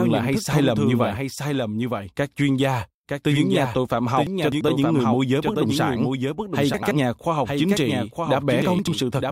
nhận thức thông thường là hay sai lầm như vậy các chuyên gia từ những nhà tội phạm học cho tới những người môi giới bất động sản hay các nhà khoa học chính trị đã bẻ cong sự thật